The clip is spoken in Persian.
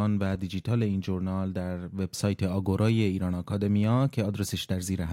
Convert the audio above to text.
و دیجیتال این جورنال در وبسایت آگورای ایران آکادمیا که آدرسش در زیر